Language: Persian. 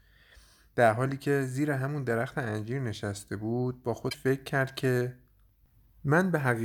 در حالی که زیر همون درخت انجیر نشسته بود با خودش فکر کرد که من به